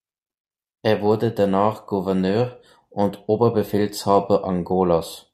Er wurde danach Gouverneur und Oberbefehlshaber Angolas.